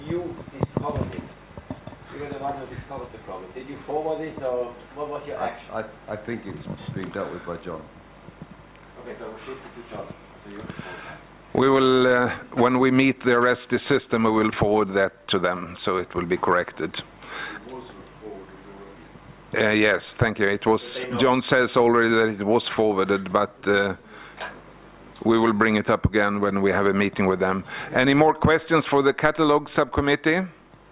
You discovered it. You were the one who discovered the problem. Did you forward it, or what was your action? I, I, think it's being dealt with by John. Okay, so we'll shift it to John. So we will, uh, when we meet the Aresti system, we will forward that to them, so it will be corrected. Uh, yes, thank you. It was John says already that it was forwarded, but uh, we will bring it up again when we have a meeting with them. Any more questions for the catalog subcommittee?